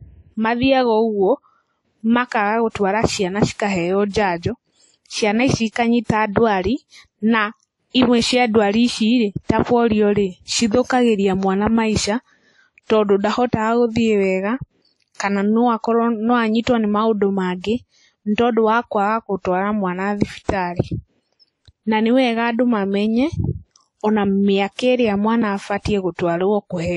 mathiaga ũguo makaga gũtwara ciana cikaheyo njanjo, ciana ici ikanyita ndwari, na imwe cia ndwari ici ta porio-rĩ, cithũkagĩria mwana maica, tondũ ndahotaga hgũthiĩ wega kana no akorwo, no anyitwo nĩ maũndũ mangĩ nĩ tondũ wa kwaga gũtwara mwana thibitarĩ, na nĩ wega andũ mamenye ona mĩaka ĩrĩa mwana abatiĩ gũtwaro kũheyo